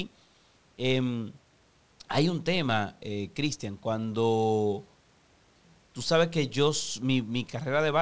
em, hay un tema, Cristian, cuando tú sabes que yo, mi, mi, carrera de